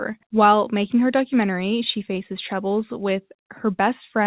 her. While making her documentary, she faces troubles with her best